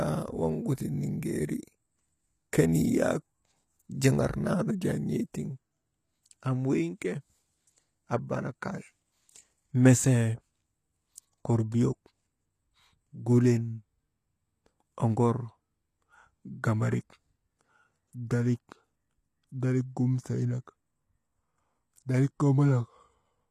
waŋgu ti niŋeeri, kenii yak jaŋar naanu jaa n̰ee tiŋ, am weyiŋ ke abaanak kay, mesee, korbuyok, gulen, oŋor gambarik dalik, dalik gumsayak dalik komolok,